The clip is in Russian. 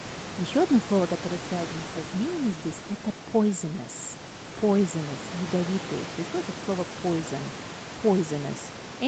Еще одно слово, которое связано со змеями здесь, это poisonous. Poisonous, ядовитые. Происходит от слова poison. Poisonous.